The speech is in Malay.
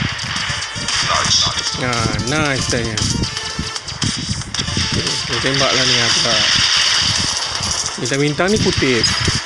ha, Nice tanya okay, Tembak lah ni apa ah, Bintang-bintang ni kutip